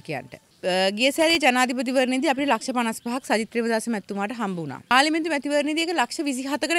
පාක්ෂිකයන්ට. ගිය සැරේ ජනාධිපතිවරණයේදී අපිට ලක්ෂ 55ක් සජිත් ප්‍රේමදාස මැතිතුමාට හම්බ වුණා. පාර්ලිමේන්තු මැතිවරණයේදී ඒක ලක්ෂ 27කට